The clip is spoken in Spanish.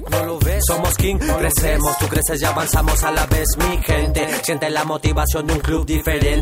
no lo somos king, crecemos, tú creces y avanzamos a la vez Mi gente, siente la motivación de un club diferente